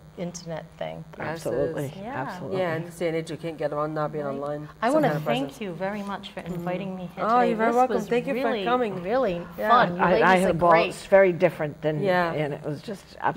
internet thing absolutely yeah. absolutely yeah in this day and age you can't get around not being right. online i want to thank presence. you very much for inviting mm. me here oh you're very this welcome thank really, you for coming really yeah. fun you i, I had a ball it's very different than yeah and it was just absolutely